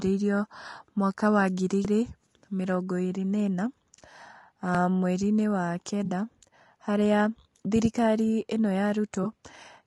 wambĩrĩirio mwaka wa ngiri igĩrĩ mĩrongo ĩrĩ na ĩna, aah mweri-inĩ wa kenda, harĩa thirikari ĩno ya Ruto